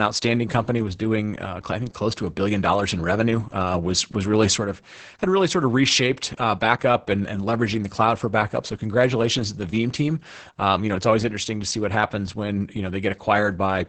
outstanding company. Was doing uh, I think close to a billion dollars in revenue. Uh, was was really sort of had really sort of reshaped uh, backup and, and leveraging the cloud for backup. So congratulations to the Veeam team. Um, you know it's always interesting to see what happens when you know they get acquired by